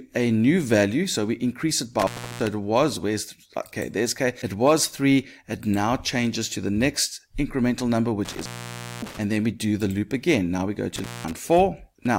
a new value. So we increase it by it was, where's, okay, there's k. It was three. It now changes to the next incremental number, which And then we do the loop again. Now we go to four.